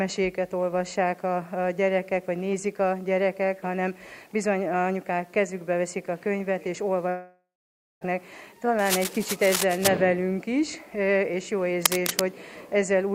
meséket olvassák a gyerekek, vagy nézik a gyerekek, hanem bizony anyukák kezükbe veszik a könyvet, és olvasnak Talán egy kicsit ezzel nevelünk is, és jó érzés, hogy ezzel